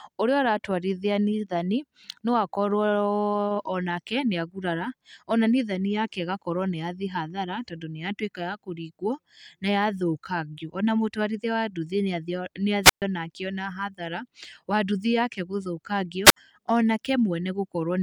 ũrĩa ũratwarithia nithani, no akorwo onake nĩ agurara, ona nithani yake ĩgakorwo nĩ yathiĩ hathara, tondũ nĩ yatuĩka ya kũringwo, na yathũkangio, ona mũtwarithia wa nduthi nĩ onake ona hathara ya nduthi yake gũthũkangio, onake mwene gũkorwo